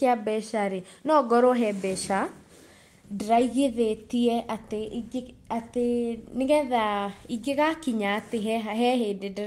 kĩa mbecarĩ, nongorwo hembeca , ndĩraigithĩtie atĩ, atĩ ingĩgakinya atĩ hehĩndĩ